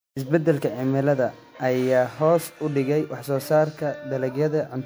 Isbeddelka cimilada ayaa hoos u dhigay wax soo saarka dalagyada